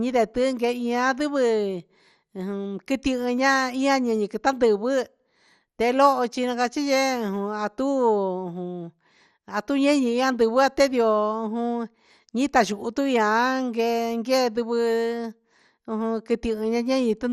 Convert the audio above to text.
i nde ti guide ian andivɨ quiti aan nini quita ndivɨ te loho chi cachi yee atu atu ei ian indivɨ te ndioo jun i ta xuhu tuia gue guendivɨ ujun quiti yanyei ta